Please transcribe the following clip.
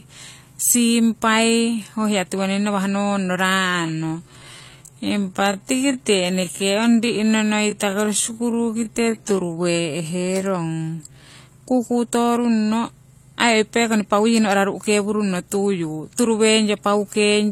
siimpai. Ho hiya tiwoning nawah ngonno raa'no, impa tikite eneke ong ri'nono noitakori sukuru kite turuwee'herong, kukutorunno ai oi pekoni pau yii no'ra ru'kewurunno tuyu turuweiyo paukeiyo,